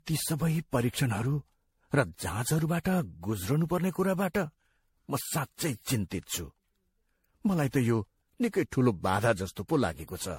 ती सबै परीक्षणहरू र जाँचहरूबाट गुज्रनुपर्ने कुराबाट म साँच्चै चिन्तित छु। मलाई त यो निकै ठुलो बाधाजस्तो पो लागेको छ।